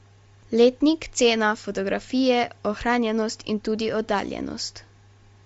Letnik, cena, fotografije, ohranjenost in tudi oddaljenost.